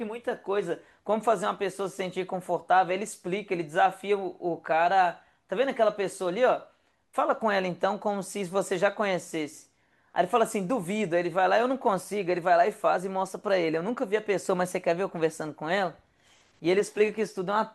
e muita coisa. Como fazer uma pessoa se sentir confortável. Ele explica, ele desafia o, o cara. Tá vendo aquela pessoa ali, ó? Fala com ela então, como se você já conhecesse. Aí ele fala assim: duvido. Aí ele vai lá, eu não consigo. Aí Ele vai lá e faz e mostra pra ele. Eu nunca vi a pessoa, mas você quer ver eu conversando com ela? E ele explica que isso tudo é uma